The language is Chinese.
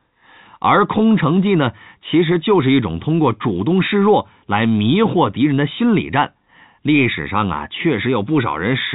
而空城计呢，其实就是一种通过主动示弱来迷惑敌人的心理战。历史上啊，确实有不少人使